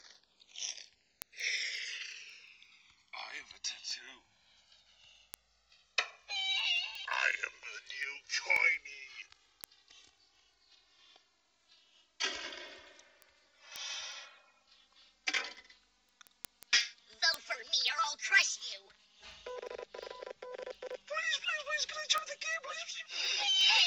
I have a tattoo. I am the new Coiny. Vote for me or I'll crush you. Please, please, please, can I try the game, please?